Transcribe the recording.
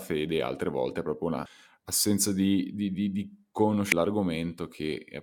malafede, altre volte proprio una assenza di, di, di, di conoscenza dell'argomento che è